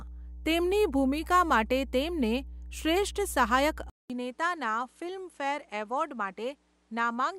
તેમની ભૂમિકા માટે તેમને શ્રેષ્ઠ સહાયક અભિનેતાના ફિલ્મફેર એવોર્ડ માટે નામાંકિત